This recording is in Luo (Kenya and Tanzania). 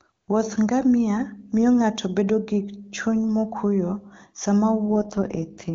Wuoth Ngamia miyo ng'ato bedo gi chuny mokuwe sama owuotho e thim.